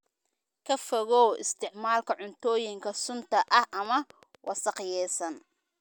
Ka fogow isticmaalka cuntooyinka sunta ah ama wasakhaysan.